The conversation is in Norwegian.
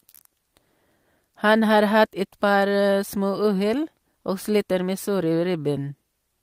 Han har hatt et par småuhell og sliter med såre ribben.